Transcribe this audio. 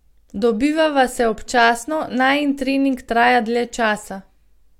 Dobivava se občasno, najin trening traja dlje časa.